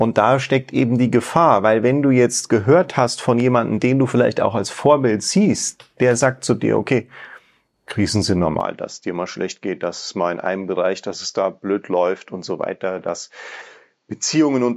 Und da steckt eben die Gefahr, weil wenn du jetzt gehört hast von jemandem, den du vielleicht auch als Vorbild siehst, der sagt zu dir, okay, Krisen sind normal, dass dir mal schlecht geht, dass es mal in einem Bereich, dass es da blöd läuft und so weiter, dass Beziehungen unter